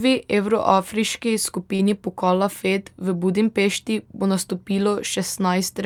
evroafriški skupini pokala fed v Budimpešti bo nastopilo šestnajst